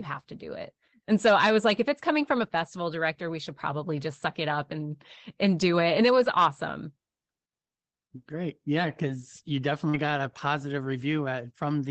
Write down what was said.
have to do it and so i was like if it's coming from a festival director we should probably just suck it up and and do it and it was awesome great yeah because you definitely got a positive review at, uh, from